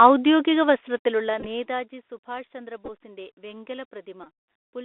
ഔദ്യോഗിക വസ്ത്രത്തിലുള്ള നേതാജി സുഭാഷ് ചന്ദ്രബോസിന്റെ വെങ്കല പ്രതിമ